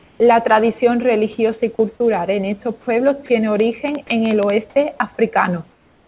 La tradición religiosa y cultural en estos pueblos tiene origen en el oeste africano.